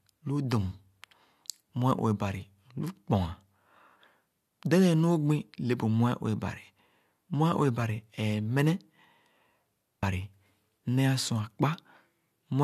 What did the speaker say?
lu-dum; mue-ue Bari lu-kpoa. Dēn dẽn nuo-gbi le-bu mue-ue Bari. Mue-ue Bari ẽẽ mene, mue-ue Bari ne-asuakpa,